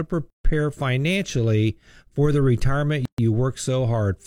prepare financially for the retirement you work so hard